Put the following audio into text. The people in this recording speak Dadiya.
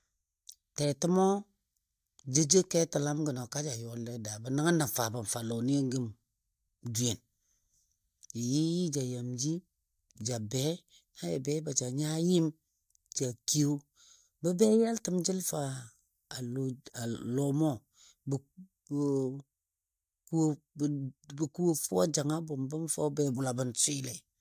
tɛtɛmo jou jou ketəlam gənɔ ka ja yɔle daa bə nəngnɔ fabəm fə a lɔnɨ gəm dwiyen, jə yɨyɨ ja yam ji be na ja bei baja nya yɨm ja kiyo bə be yaltam jəl fou a lɔj lɔ mɔ bə ko fuwa janga a bʊm bəm fou bwebʊla bən swɨle.